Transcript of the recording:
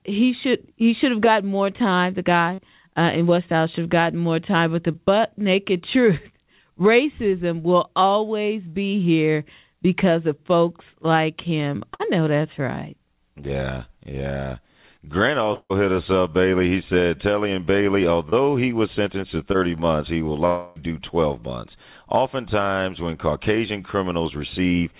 he should he should have gotten more time, the guy uh, in West Allis should have gotten more time, but the butt naked truth racism will always be here because of folks like him. I know that's right. Yeah, yeah. Grant also hit us up, Bailey. He said, Telly and Bailey, although he was sentenced to 30 months, he will do 12 months. Oftentimes, when Caucasian criminals receive